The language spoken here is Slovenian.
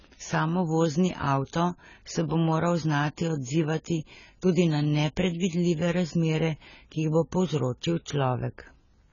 Samovozni avto se bo moral znati odzivati tudi na nepredvidljive razmere, ki jih bo povzročil človek.